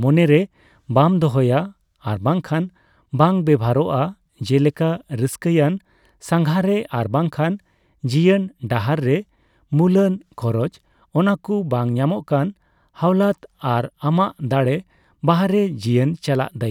ᱢᱚᱱᱮ ᱨᱮ ᱵᱟᱢ ᱫᱚᱦᱚᱭᱟ ᱟᱨᱵᱟᱝᱠᱷᱟᱱ ᱵᱟᱝ ᱵᱮᱵᱦᱟᱨᱚᱜᱼᱟ, ᱡᱮᱞᱮᱠᱟ ᱨᱟᱹᱥᱠᱟᱹᱣᱟᱱ, ᱥᱟᱝᱜᱷᱟᱨᱮ ᱟᱨᱵᱟᱝᱠᱷᱟᱱ ᱡᱤᱭᱟᱹᱱ ᱰᱟᱦᱟᱨᱮ ᱢᱩᱞᱟᱱ ᱠᱷᱚᱨᱚᱪ, ᱚᱱᱟᱠᱩ ᱵᱟᱝ ᱧᱟᱢᱚᱜᱠᱟᱱ ᱦᱟᱣᱞᱟᱛ ᱟᱨ ᱟᱢᱟᱜ ᱫᱟᱲᱮ ᱵᱟᱨᱦᱮ ᱡᱤᱭᱟᱹᱱ ᱪᱟᱞᱟᱜ